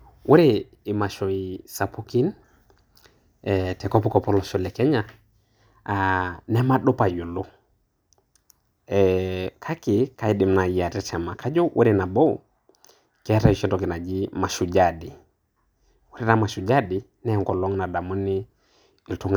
Ore imashoi sapukin te kopkop olosho le Kenya namadup ayiolou kake kaidim naaji atetema. Kajo ore nabo, keetai oshi entoki naji Mashujaa dei, ore taa Mashujaa day naa enkolong nademuni iltung'anak